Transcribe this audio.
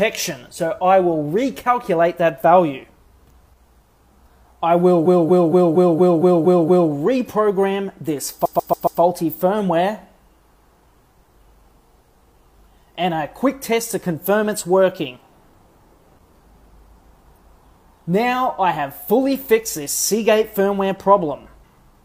detection, so I will recalculate that value. I will reprogram this faulty firmware and a quick test to confirm it's working. Now I have fully fixed this Seagate firmware problem.